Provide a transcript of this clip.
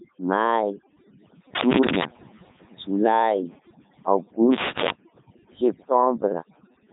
may, jona, jolay, aogositra, septambra,